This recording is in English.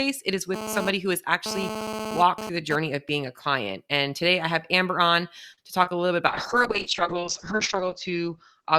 space. It is with somebody who has actually walked through the journey of being a client. And today I have Amber on to talk a little bit about her weight struggles, her struggle to